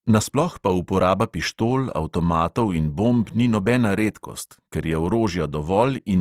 Nasploh pa uporaba pištol, avtomatov in bomb ni nobena redkost, ker je orožja dovolj in